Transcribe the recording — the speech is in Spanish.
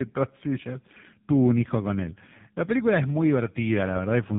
todas ellas tuvo un hijo con él. La película es muy divertida, la verdad, y